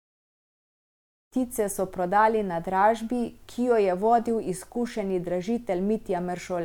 Te štiri potice so prodali na dražbi, ki jo je vodil izkušeni dražitelj Mitja Meršol.